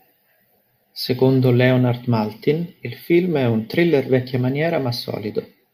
Secondo Leonard Maltin il film è "un thriller vecchia maniera ma solido".